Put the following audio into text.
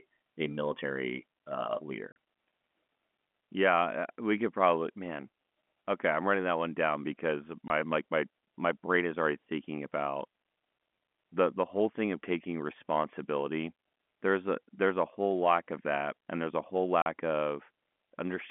a military uh, leader. Yeah, uh, we could probably man. Okay, I'm writing that one down because my like my my brain is already thinking about the the whole thing of taking responsibility there's a there's a whole lack of that and there's a whole lack of